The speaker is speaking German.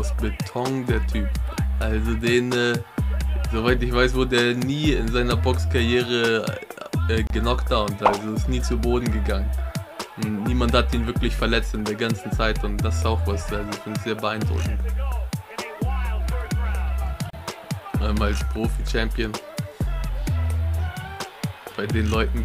Beton, der Typ. Also den, äh, soweit ich weiß, wurde er nie in seiner Boxkarriere äh, genockt und also ist nie zu Boden gegangen. Und niemand hat ihn wirklich verletzt in der ganzen Zeit und das ist auch was, also ich finde es sehr beeindruckend. Ähm, als Profi-Champion bei den Leuten,